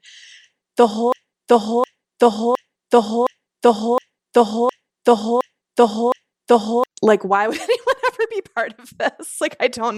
the whole like, why would anyone ever be part of this? Like, I don't